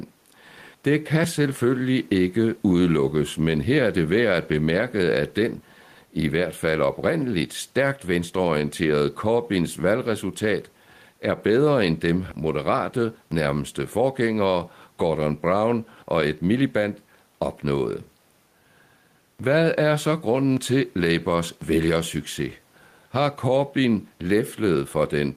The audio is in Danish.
Det kan selvfølgelig ikke udelukkes, men her er det værd at bemærke, at den, i hvert fald oprindeligt stærkt venstreorienterede Corbyns valgresultat er bedre end dem hans moderate nærmeste forgængere, Gordon Brown og et Miliband, opnåede. Hvad er så grunden til Labors vælgersucces? Har Corbyn læflet for den